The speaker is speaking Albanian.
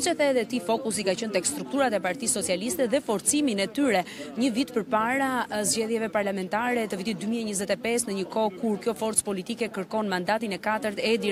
që the edhe ti fokus i ka qënë të strukturat e Parti Socialiste dhe forcimin e tyre një vit për para zgjedhjeve parlamentare të vitit 2025 në një ko kur kjo forcë politike kërkon mandatin e katërt e Edi